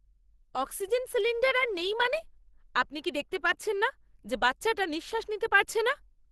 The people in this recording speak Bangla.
অক্সিজেন সিলিন্ডার আর নেই মানে? আপনি কি দেখতে পাচ্ছেন না যে বাচ্চাটা নিঃশ্বাস নিতে পারছে না?